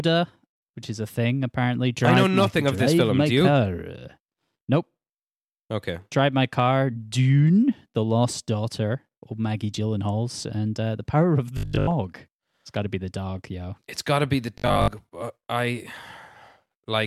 Coda, which is a thing apparently. Drive I know nothing of this film. Do you? Car. Nope. Okay. Drive my car. Dune, The Lost Daughter, old Maggie Gyllenhaal's, and uh, The Power of the Dog. It's got to be the dog, yo. It's got to be the dog. I like